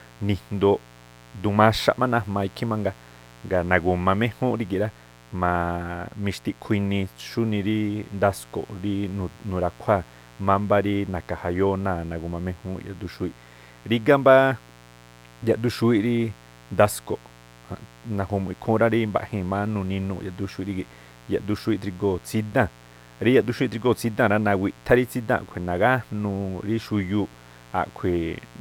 nijndooꞌ duun maxaꞌ má najmaa ikhí mangaa. Ngaa nagu̱ma méjúúnꞌ rígi̱ꞌ rá jma̱a̱ mixtikhu inii xúnii rí ndasko̱ rí nurákhuáa̱ rí mámbá rí na̱ka̱ jayóó náa̱ nagu̱ma méjúúnꞌ yaꞌdu xúwíꞌ. Rígá mbá yaꞌdu xúwíꞌ rí ndasko̱ꞌ ja̱nꞌ, naju̱mu̱ꞌ ikhúún rá rí mbaꞌjii̱n má nuninuu̱ꞌ yaꞌdu xúwíꞌ rígi̱ꞌ. Yaꞌdu xúwíꞌ drígóo̱ tsídáa̱n, rí yaꞌdu xúwíꞌ drígóo̱ tsídáa̱n rá, nawi̱ꞌthá rí tsídáa̱n a̱ꞌkhui̱ nagájnuu rí xuyuuꞌ, a̱ꞌkhui̱